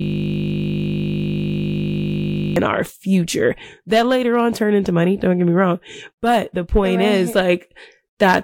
You in our future that later on turn into money. Don't get me wrong. But the point right. is like that's